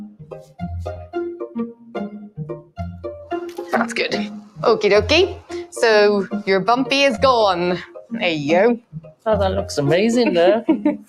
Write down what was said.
That's good. Okie dokie. So your bumpy is gone. There you go. Oh, that looks amazing there.